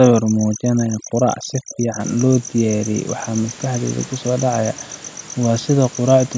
sawir muujinaya quraac si fiican loo diyaariyay, waxaa maskaxdayda ku soo dhacaya sida quraacdu